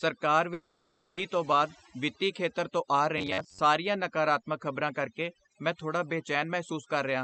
ਸਰਕਾਰ ਤੋਂ ਬਾਅਦ ਵਿੱਤੀ ਖੇਤਰ ਤੋਂ ਆ ਰਹੀਆਂ ਸਾਰੀਆਂ ਨਕਾਰਾਤਮਕ ਖ਼ਬਰਾਂ ਕਰਕੇ ਮੈਂ ਥੋੜ੍ਹਾ ਬੇਚੈਨ ਮਹਿਸੂਸ ਕਰ ਰਿਹਾ